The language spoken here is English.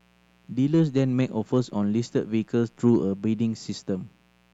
dealers then make offers on listed vehicles through a bidding system